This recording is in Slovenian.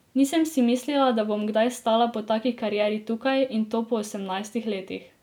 Nisem si mislila, da bom kdaj stala po taki karieri tukaj, in to po osemnajstih letih.